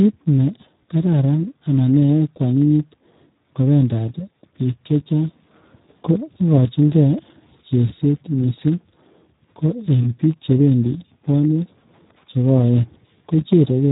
kit ne kararan anan ne yoe kwanyinyit ngo bendat biik chechang ko igochingee cherset missing ko en biik chebendi bonwek che koen kocheregee